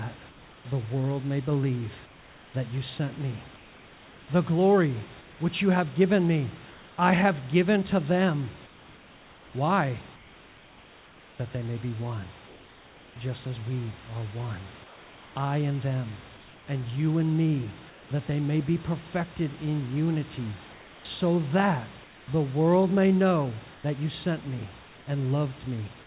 the world may believe that you sent me. The glory which you have given me, I have given to them. Why? That they may be one, just as we are one. I and them, and you and me, that they may be perfected in unity, so that the world may know that you sent me and loved me